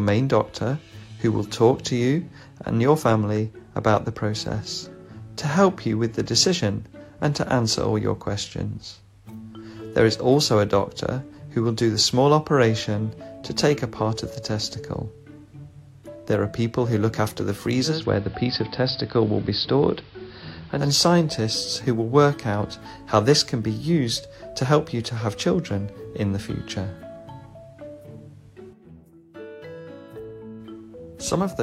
main doctor who will talk to you and your family about the process to help you with the decision and to answer all your questions. There is also a doctor who will do the small operation to take a part of the testicle. There are people who look after the freezers where the piece of testicle will be stored, and scientists who will work out how this can be used to help you to have children in the future. Some of